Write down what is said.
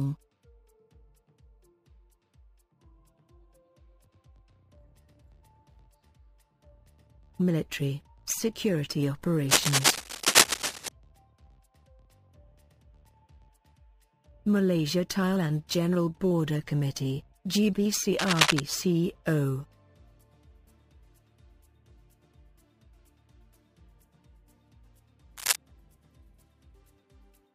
Military, Security Operations Malaysia Thailand General Border Committee, GBCRBCO.